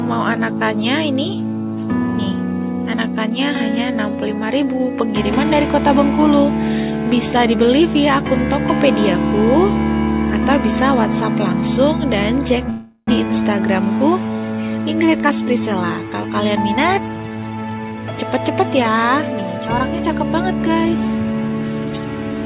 mau anakannya ini nih, anakannya hanya 65.000 pengiriman dari Kota Bengkulu. Bisa dibeli via akun Tokopedia-ku atau bisa WhatsApp langsung dan cek di Instagramku Ingrid Kasprisela. Kalau kalian minat, cepet-cepet ya. Nih, coraknya cakep banget, guys.